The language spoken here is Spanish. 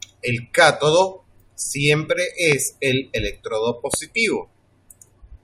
El cátodo siempre es el electrodo positivo.